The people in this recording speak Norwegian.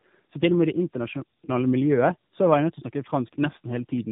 Så til og med i det internasjonale miljøet så var jeg nødt å snakke fransk nesten hele tiden.